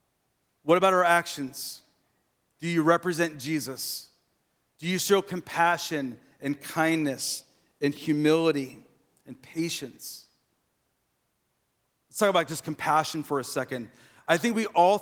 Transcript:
What about our actions? Do you represent Jesus? Do you show compassion and kindness and humility and patience? Let's talk about just compassion for a second. I think we all